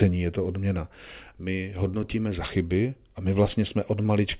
je to odměna. My hodnotíme za chyby a my vlastně jsme od malička